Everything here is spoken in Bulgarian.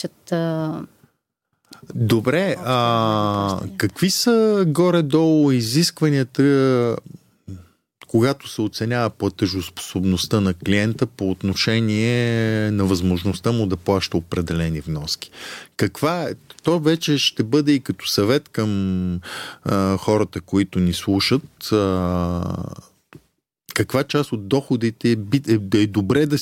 а, Добре, а, какви са горе-долу изискванията когато се оценява платежоспособността на клиента по отношение на възможността му да плаща определени вноски. Каква е? То вече ще бъде и като съвет към а, хората, които ни слушат. А, каква част от доходите би, е, е добре да